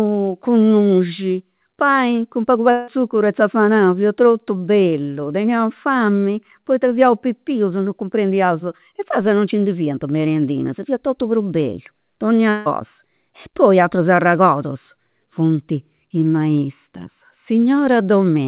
cun- cun nuxi, pani cu pagu pagu tzuccuru e zaffanau, fiat totu bellu, teniaus fami, poita ca fiaus pipius non cumprendiaus, insaras non nci ndi fiant merendinas, fiat totu prus bellu, donnia cosa. E poi aterus arregordus funt is maistras, signora